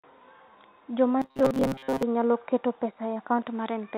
Joma tiyo gi M-Shwari nyalo keto pesa e akaunt mar